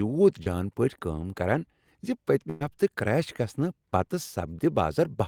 تیوت جان پٲٹھۍ کٲم کران زِ پٔتمہ ہفتہٕ کریش گژھنہٕ پتہٕ سپدِ بازر